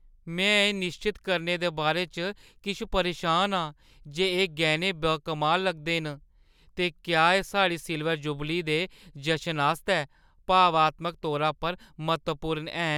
में एह् निश्चत करने दे बारे च किश परेशान आं जे एह् गैह्‌नें बाकमाल लगदे न ते क्या एह् साढ़ी सिल्वर जुबली दे जशनै आस्तै भावनात्मक तौरा पर म्हत्तवपूर्ण हैन।